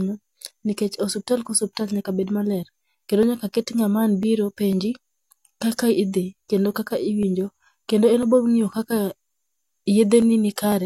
nikech osuptal ka osuptal nyaka bed maler, kendo nyaka ket ng'ama ang' biro penji, kaka idhii kendo kaka iwinjo kendo en obiro ng'iyo kaka yedhe ni ni kare